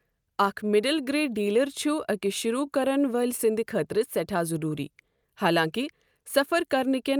اَکھ middle grade derailer چُھ أکِس شُروٗع کَرن وٲلہِ سٕنٛدِ خٲطرٕ سیٚٹھاہ ضروری، حالانٛکہِ سَفر کرنہٕ کیٚن